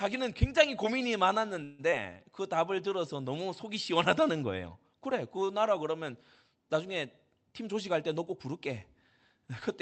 자기는 굉장히 고민이 많았는데 그 답을 들어서 너무 속이 시원하다는 거예요. 그래, 그 나라 그러면 나중에 팀 조직할 때 너 꼭 부를게. 그때